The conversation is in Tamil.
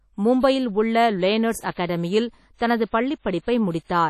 மும்பையில் உள்ள லேனர்ஸ் அகாடமியில் தனது பள்ளிப்படிப்பை முடித்தார்.